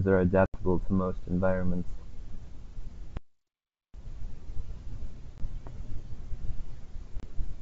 are adaptable to most environments.